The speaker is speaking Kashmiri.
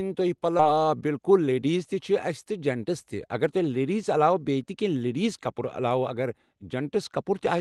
ؤنۍ تو یہِ پَلو آ بالکُل لیڈیٖز تہِ چھَ اَسہِ تہٕ جَنٹٕز تہِ اگر تۄہہِ لیڈیٖز عَلاوٕ بیٚیہِ تہِ کینٛہہ لیڈیٖز کَپرٕ علاوٕ اگر جَنٹٕز کَپُر تہِ